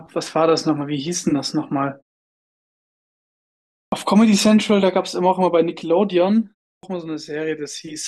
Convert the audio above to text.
habe, was war das nochmal? Wie hieß denn das nochmal? Auf Comedy Central, da gab es immer auch immer bei Nickelodeon auch mal so eine Serie, das hieß